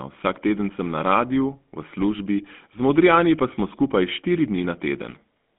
vsak teden sem na radiu, v službi, z Modrijani pa smo skupaj štiri dni na teden.